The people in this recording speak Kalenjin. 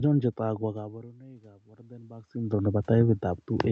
Achon chetogu ak kaborunoik ab Waardenburg syndrome nebo taipit ab 2A